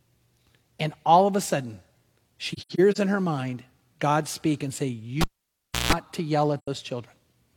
And all of a sudden, she hears in her mind God speak and say, You not to yell at those children.